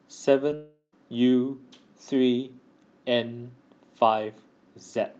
seven U three N five that